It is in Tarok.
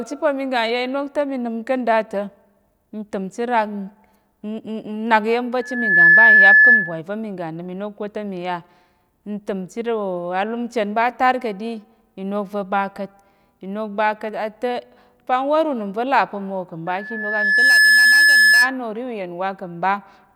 chit pa̱ mi ga n ya inok te mi nəm ká̱ nda ta̱. N təm chit rak n nak iya̱m va̱ chit mi ga mɓa n yáp ká̱ mbwai va̱ mi ga nnəm inok ko ta̱ mi ya, ntəm chit wò-o, alum chen ɓa tar ka̱ ɗi inok va̱ ɓa ka̱t inok ka̱t te n fa n wór unəm va̱ là pa̱ mma wò kà̱ mɓa ká̱ inok á mi te là pa̱ na má kà̱ ɓa na ò re uyen wa kà̱ mɓa.